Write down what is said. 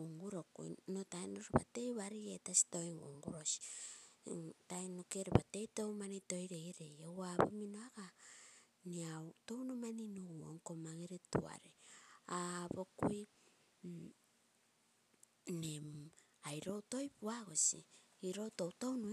Ngu-ngu rokui nno tainoro ropa tei worry etasi toi ngungu nosi, egu taim noke ropa toi tei tou mani nui nui, apokui tata nne mau touno mani nuguo nkoma gere tuare. Apokui ailou toi puagosi ilou toitou